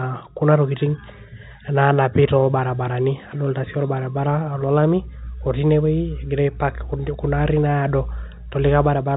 kuna tokitin naa napi tolbaribarani, adolta sii olbaribara